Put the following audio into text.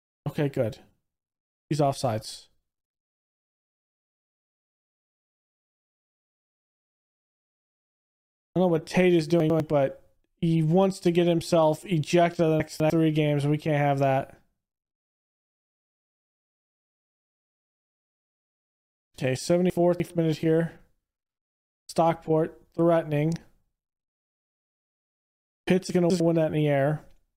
Okay, good. He's offsides. I don't know what Tate is doing, but he wants to get himself ejected the next three games. We can't have that. Okay, 74th minute here. Stockport threatening. Pitts is going to win that in the air.